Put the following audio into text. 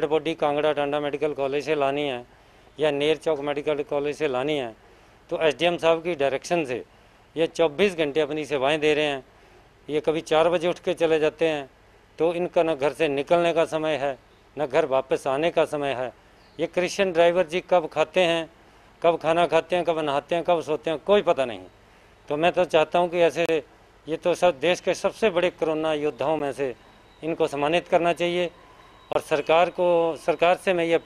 body Kangra Tanda medical college से लानी है या नेर चौक मेडिकल कॉलेज से लानी है तो एसडीएम साहब की डायरेक्शन से ये 24 घंटे अपनी सेवाएं दे रहे हैं ये कभी चार बजे उठ के चले जाते हैं तो इनका न घर से निकलने का समय है न घर वापस आने का समय है ये क्रिश्चियन ड्राइवर जी कब खाते हैं कब खाना खाते हैं कब नहाते हैं कब सोते हैं कोई पता नहीं तो मैं तो चाहता हूँ कि ऐसे ये तो सब देश के सबसे बड़े कोरोना योद्धाओं में से इनको सम्मानित करना चाहिए और सरकार को सरकार से मैं ये